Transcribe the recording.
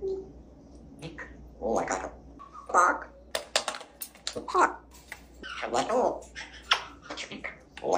beak. Oh, I got a. bug. pot. I like oh. That's your beak. Oh, I